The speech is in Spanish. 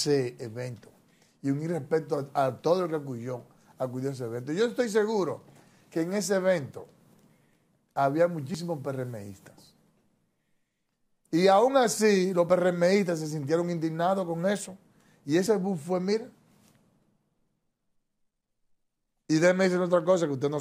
ese evento y un irrespeto a, todo el que acudió, acudió a ese evento. Yo estoy seguro que en ese evento había muchísimos PRMistas. Y aún así los PRMistas se sintieron indignados con eso. Y ese bus fue, mira. Y déjeme decir otra cosa que usted no